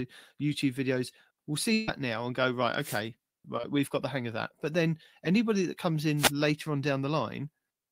YouTube videos will see that now and go, right, okay, right, we've got the hang of that. But then anybody that comes in later on down the line